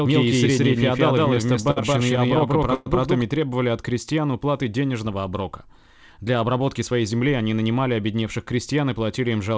Мелкие и средние феодалы вместо барщины и оброка продуктами требовали от крестьян уплаты денежного оброка. Для обработки своей земли они нанимали обедневших крестьян и платили им